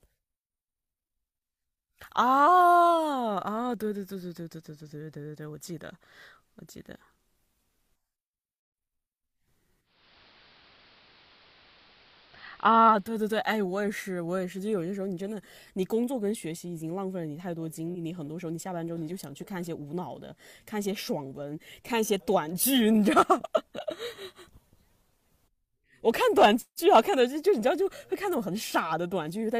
啊啊，对对对对对对对对对对对对，我记得，我记得啊，对对对，哎，我也是，我也是，就有些时候你真的，你工作跟学习已经浪费了你太多精力，你很多时候你下班之后你就想去看一些无脑的，看一些爽文，看一些短剧，你知道吗？我看短剧啊，看短剧就你知道就会看那种很傻的短剧，但